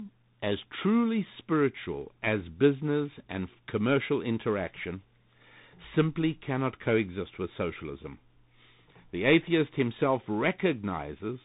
as truly spiritual as business and commercial interaction simply cannot coexist with socialism. The atheist himself recognizes